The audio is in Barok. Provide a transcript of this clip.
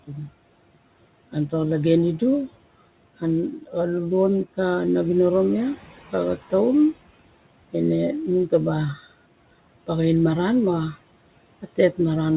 tung. Miang ta olagen idu xalaluan kana viniro miang ka xataun ine inun taba baxain maran ma tat maran